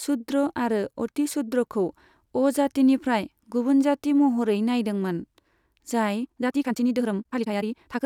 शूद्र आरो अतिशूद्रखौ अजातिनिफ्राय गुबुन जाति महरै नायदोंमोन, जाय जाति खान्थिनि दोहोरोम फालिथायारि थाखो